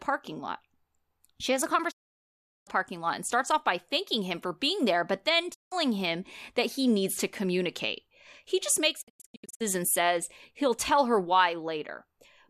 parking lot. She has a conversation parking lot and starts off by thanking him for being there, but then telling him that he needs to communicate. He just makes excuses and says he'll tell her why later.